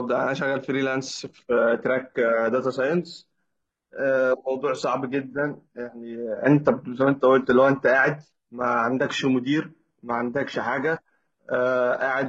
يعني أنا شغال فريلانس في آه، تراك آه، داتا ساينس آه، موضوع صعب جدا يعني آه، أنت بت- زي ما أنت قلت لو أنت قاعد ما عندكش مدير ما عندكش حاجة آه قاعد